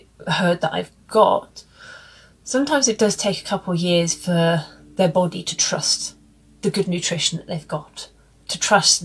herd that I've got, sometimes it does take a couple of years for their body to trust the good nutrition that they've got, to trust